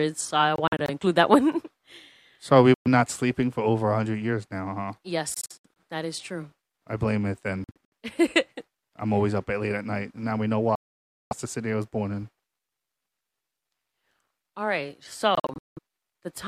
So I wanted to include that one. so we've not sleeping for over 100 years now, huh? Yes, that is true. I blame it then. I'm always up late at night. Now we know why. Just the city I was born in. All right. So the